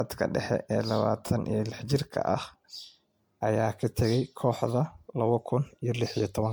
khadka dhexe ee 26 jirka ah ayaa ka tagay kooxda 2016.